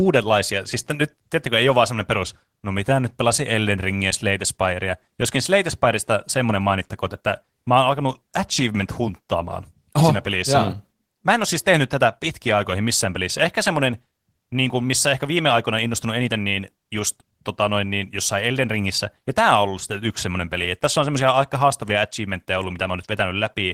uudenlaisia, siis t- nyt, tiedättekö, ei ole vaan semmoinen perus, no mitä nyt pelasi Elden Ringiä, Slate Spirea. Joskin Slate Spireista semmoinen mainittakoon, että mä oon alkanut achievement hunttaamaan Oho, siinä pelissä. Jaa. Mä en ole siis tehnyt tätä pitkiä aikoihin missään pelissä. Ehkä semmoinen, niin kuin missä ehkä viime aikoina innostunut eniten, niin just tota noin, niin jossain Elden Ringissä. Ja tämä on ollut sitten yksi semmoinen peli. Et tässä on semmoisia aika haastavia achievementteja ollut, mitä mä oon nyt vetänyt läpi.